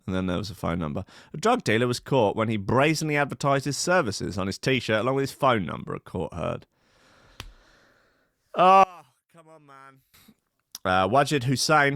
and then there was a phone number. A drug dealer was caught when he brazenly advertised his services on his t shirt along with his phone number, a court heard. Oh, come on, man. Uh, Wajid Hussein